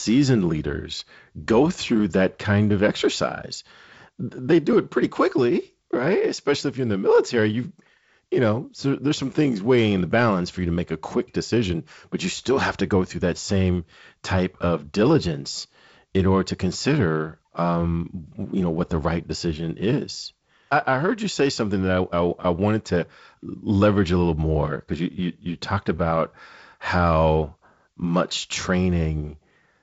seasoned leaders go through that kind of exercise. They do it pretty quickly, right? Especially if you're in the military, you you know, so there's some things weighing in the balance for you to make a quick decision, but you still have to go through that same type of diligence in order to consider, um, you know, what the right decision is. I, heard you say something that I, I, I, wanted to leverage a little more because you, you, you talked about how much training